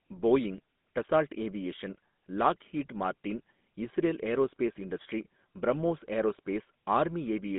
Boeing, Dassault Aviation, Lockheed Martin, Israel Aerospace Industry, BrahMos Aerospace, army